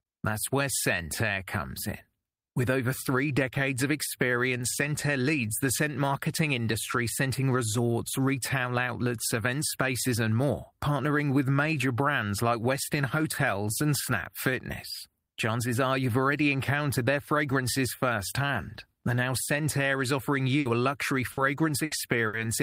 That's where ScentAir comes in. With over three decades of experience, ScentAir leads the scent marketing industry, scenting resorts, retail outlets, event spaces, and more, partnering with major brands like Westin Hotels and Snap Fitness. Chances are you've already encountered their fragrances firsthand, and now ScentAir is offering you a luxury fragrance experience